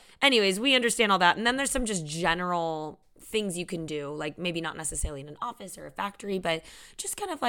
Anyways, we understand all that. And then there's some just general things you can do, like maybe not necessarily in an office or a factory, but just kind of